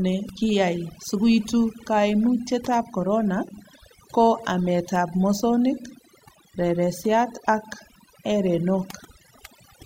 ne kiyai sikuitu kaimutietab korona ko ametab mosonik, reresiat ak erenok